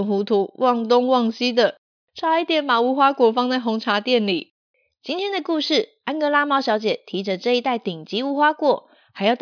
糊涂，忘东忘西的，差一点把无花果放在红茶店里。今天的故事，安格拉猫小姐提着这一袋顶级无花果，还要